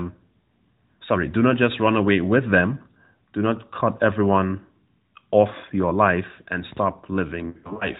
sorry, do not just run away with them. Do not cut everyone off your life and stop living your life.